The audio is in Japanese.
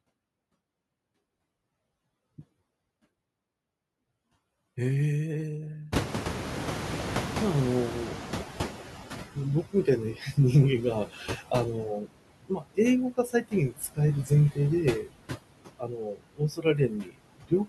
ええ。じゃあ、あの、僕みたいな 人間が、あの、まあ、英語が最低限使える前提で、あの、オーストラリアに旅